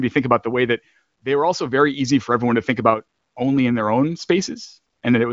me think about the way that they were also very easy for everyone to think about only in their own spaces and that it was